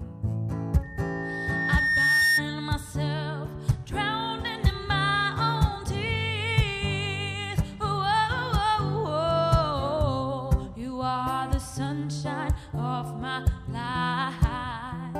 the sunshine off my